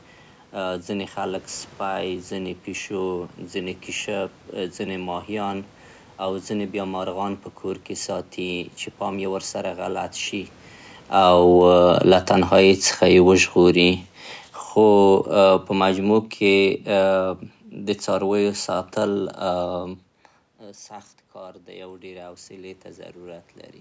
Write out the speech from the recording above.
ځينې خلک سپی, ځينې پيشو, ځينې کيشپ, ځينې ماهيان او ځينې بيا مارغان په کور کې ساتي, چې پام يې ورسره غلط شي او تنهايۍ څخه يې وژغوري. خو په مجموع کې د څارويو ساتل سخت کار دی او ډېرې حوصلې ته ضرورت لري.